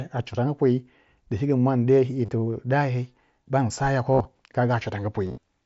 a chwatang pwi, dacike mwi mwa inde yir ti dayai ban saya ko, kaga a chwatang pwi,